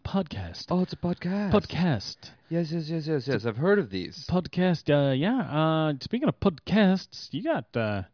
podcast. Oh, it's a podcast. Podcast. Yes, yes, yes, yes, yes. I've heard of these. Podcast. Uh, yeah. Uh, speaking of podcasts, you got uh,